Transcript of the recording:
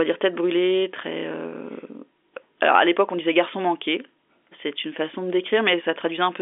va dire, tête brûlée, très. Euh, alors à l'époque, on disait garçon manqué. C'est une façon de décrire, mais ça traduisait un peu